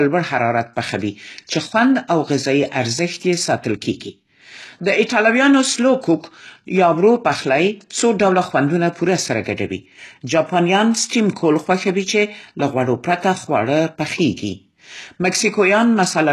په لوړ حرارت پخوي، چې خوند او غذایي ارزښت یې ساتل کېږي. د ایټالويانو “سلو کوک” یا ورو پخلی، څو ډوله خوندونه پوره سره ګډوي. جاپانیان “سټیم کول” خوښوي، چې له غوړو پرته خواړه پخېږي. مکسیکویان